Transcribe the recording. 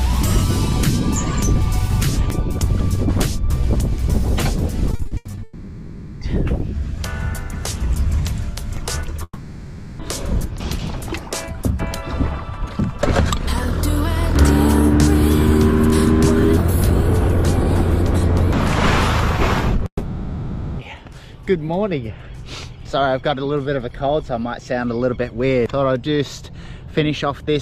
good morning. Sorry, I've got a little bit of a cold, so I might sound a little bit weird. Thought I'd just finish off this